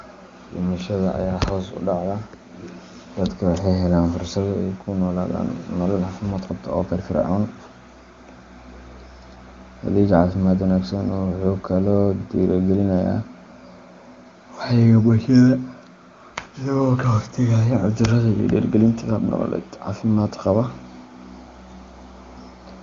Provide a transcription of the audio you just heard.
dhimashada ayaa hoos u dhacda, dadka waxay helaan fursado ay ku noolaadaan nolol caafimaad qabta oo firfircoon. Adeegga caafimaadka wanaagsan wuxuu kaloo dhiirrigeliyaa wacyiga bulshada, isaga oo ka hortagaya cudurrada iyo dhiirrigelinta hab nololeed